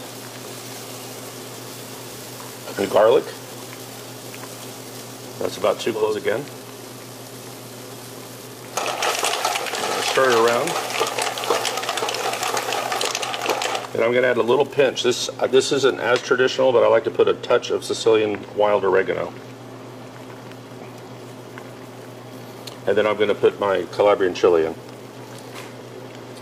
and garlic. That's about two cloves again. stir it around. And I'm going to add a little pinch. This uh, this isn't as traditional, but I like to put a touch of Sicilian wild oregano. And then I'm going to put my Calabrian chili in.